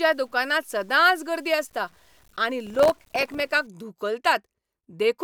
दुकानांत सदांच गर्दी आसता आनी लोक एकामेकांक धुकलतात देखून